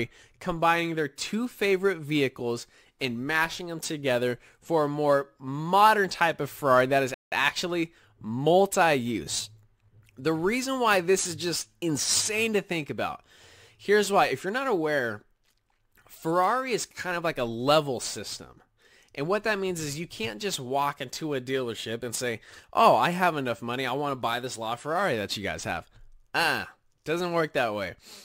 combining their two favorite vehicles and mashing them together for a more modern type of Ferrari that is actually multi-use. The reason why this is just insane to think about, here's why. If you're not aware, Ferrari is kind of like a level system. And what that means is you can't just walk into a dealership and say, oh, I have enough money. I want to buy this LaFerrari that you guys have. Ah, doesn't work that way.